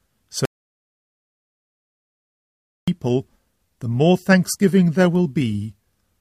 so people, the more thanksgiving there will be